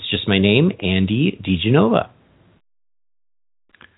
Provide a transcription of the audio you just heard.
just my name, Andy DiGenova.